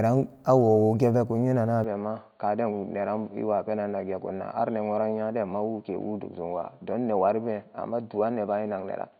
neran a wowo gevekun nyinan tema kaden nera i woo penmbu nakkunan har ne woran nyan den ma wuke wuduk jumwa don ne wari been amma duan ne baan inag neran.